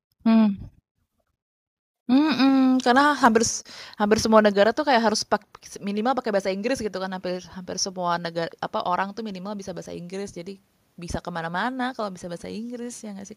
Mhm. Mhm, karena hampir s hampir semua negara tuh kayak harus pak minimal pakai bahasa Inggris gitu kan, hampir hampir semua negara apa, orang tuh minimal bisa bahasa Inggris, jadi bisa kemana mana kalau bisa bahasa Inggris, ya nggak sih,